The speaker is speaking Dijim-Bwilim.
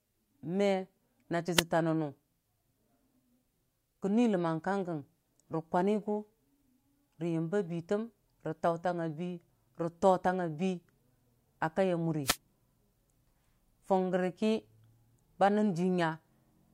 me na chitətta nʊnu kən ni dəmang ka kə rə kwanigʊ rə yimba biitem rə tautangnga bii, rə totang nga bii a kaya murə fungəri ki ba nənju nya